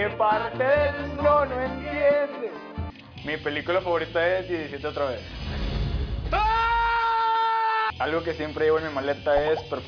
¿Qué parte del no no entiendes? Mi película favorita es 17 otra vez. ¡Ah! Algo que siempre llevo en mi maleta es perfume.